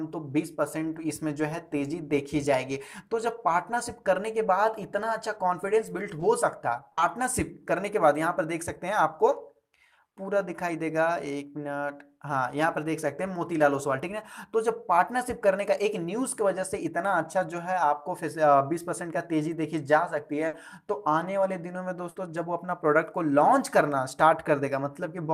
तो बीस परसेंट इसमें जो है तेज़ी देखी जाएगी तो जब पार्टनरशिप करने के बाद इतना अच्छा कॉन्फिडेंस बिल्ड हो सकता पार्टनरशिप करने के बाद यहाँ पर देख सकते हैं आपको पूरा दिखाई देगा एक मिनट हाँ यहाँ पर देख सकते हैं मोतीलाल ओसवाल ठीक है तो जब पार्टनरशिप करने का एक न्यूज़ की वजह से इतना अच्छा जो है आपको बीस परसेंट का तेज़ी देखी जा सकती है तो आने वाले दिनों में दोस्तों जब वो अपना प्रोडक्ट को लॉन्च करना स्टार्ट कर देगा मतलब कि